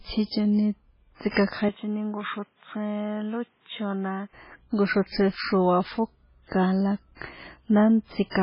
itsjichoni tsíkakjachoni jnko xrochren lócho na jnko xrochren xroa fóca̱ la ndá